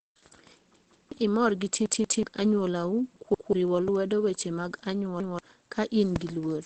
Nyis ni imor gi timbe mag anyuolau kuom riwo lwedo weche mag anyuola ka in gi luor.